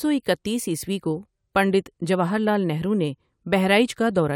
سو اکتیس عیسوی کو پنڈت جواہر لعل نہرو نے بہرائچ کا دورہ